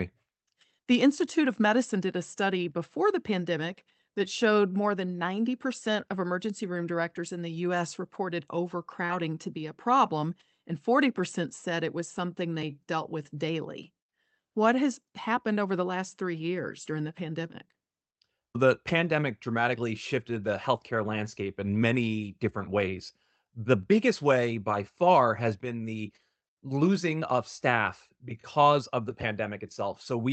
me. The Institute of Medicine did a study before the pandemic that showed more than 90% of emergency room directors in the US reported overcrowding to be a problem, and 40% said it was something they dealt with daily. What has happened over the last three years during the pandemic? The pandemic dramatically shifted the healthcare landscape in many different ways. The biggest way by far has been the losing of staff because of the pandemic itself. So we've